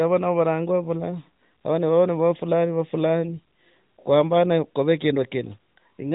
varangwa vula. available navona niva fulani wa fulani kwambane kuve kindu kila. Lingana